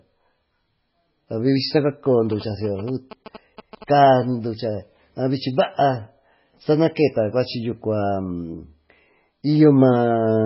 bichi saa cuacoo ducha siyyo saa bichi baa cuana keta cuachi yucua y yo maa